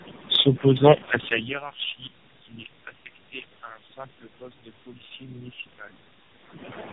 S'opposant à sa hiérarchie, il est affecté à un simple poste de policier municipal.